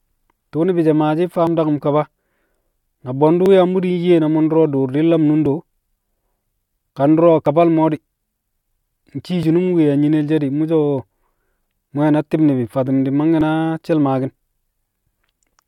tṵṵ ni̱bi̱ she̱ maashi̱ faam daku̱m kaba na bwe̱ndu̱ yaa mu̱ nyi de na mu̱ ndu̱ro̱ dṵu̱r di̱ nlam nunde wu̱, ka ndu̱ro̱ kabal mo̱ di̱, ncii shi̱nu̱m wuye a nyinel she̱ di̱, mu̱ so̱ mu̱ we̱ na ti̱b ni̱bi̱ fatu̱m di̱ mangke̱ na she̱l maaki̱n.